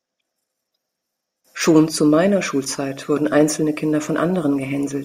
Schon zu meiner Schulzeit wurden einzelne Kinder von anderen gehänselt.